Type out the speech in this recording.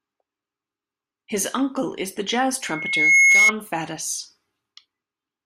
His uncle is the jazz trumpeter Jon Faddis.